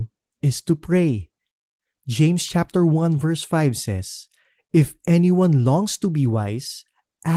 is to pray. James chapter 1 verse 5 says, If anyone longs to be wise,